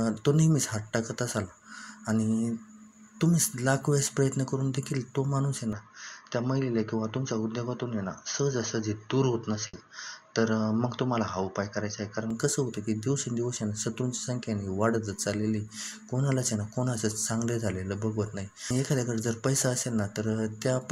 तो नेहमीच हात टाकत असाल आणि तुम्ही लाख वेळेस प्रयत्न करून देखील तो माणूस आहे ना त्या महिलेला किंवा तुमच्या उद्योगातून आहे ना सहजासहजी दूर होत नसेल तर मग तुम्हाला हा उपाय करायचा आहे कारण कसं होतं की दिवसेंदिवस आहे ना शत्रूंची संख्याने वाढतच चाललेली कोणालाच आहे ना कोणाचं चांगले झालेलं बघवत नाही एखाद्याकडे जर पैसा असेल ना तर त्या